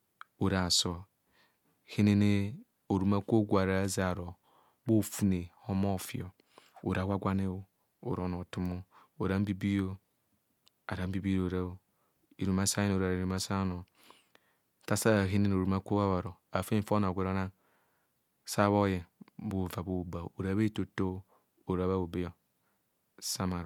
ora aso. Henene orumakwo gwe ara aʒena aro bha ofune homo ofi. Ora gagwane o, ora onoothumo. Ora mbibio, ora mhihi hora, hirumaso onoo ora hiruma sa onoo nta sa ahenene orama kwi abhoro aafen fa ono gwere onanv sabhoven bhava bhoba or a bha etoto ora bhaobe o. Samaaru